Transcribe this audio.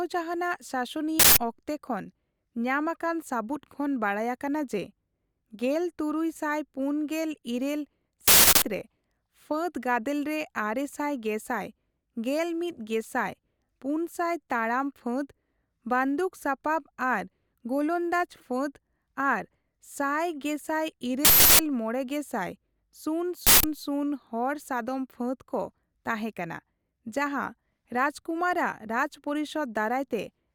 ᱥᱟᱦᱚᱡᱟᱦᱟᱱ ᱟᱜ ᱥᱟᱥᱚᱱᱤᱭᱟᱹᱚᱠᱛᱮ ᱠᱷᱚᱱ ᱧᱟᱢᱟᱠᱟᱱ ᱥᱟᱵᱩᱫ ᱠᱷᱚᱱ ᱵᱟᱰᱟᱭ ᱟᱠᱟᱱᱟ ᱡᱮ ᱑᱖᱔᱘ ᱥᱟᱹᱦᱤᱛ ᱨᱮ ᱯᱷᱟᱹᱫᱽᱜᱟᱫᱮᱞ ᱨᱮ ᱟᱨᱮᱥᱟᱭ ᱜᱮᱥᱟᱭ, ᱜᱮᱞᱢᱤᱛᱜᱮᱥᱟᱭ, ᱯᱩᱱᱥᱟᱭ ᱛᱟᱲᱟᱢ ᱯᱷᱟᱹᱫᱽ, ᱵᱟᱱᱫᱩᱠᱥᱟᱯᱟᱯ ᱟᱨ ᱜᱳᱞᱚᱱᱫᱟᱡ ᱯᱷᱟᱹᱫᱽ ᱟᱨ ᱥᱟᱭ ᱜᱮᱥᱟᱭ ᱤᱨᱟᱹᱞᱜᱮᱞ ᱢᱚᱲᱮ ᱜᱮᱥᱟᱭ, ᱥᱩᱱ ᱥᱩᱱ ᱥᱩᱱ ᱦᱚᱲ ᱥᱟᱫᱚᱢ ᱯᱷᱟᱹᱫᱽ ᱠᱚ ᱛᱟᱦᱮᱸᱠᱟᱱᱟ ᱡᱟᱦᱟᱸ ᱨᱟᱡᱠᱩᱢᱟᱨ ᱟᱨ ᱨᱟᱡᱽᱯᱚᱨᱤᱥᱚᱫ ᱫᱟᱨᱟᱭᱛᱮ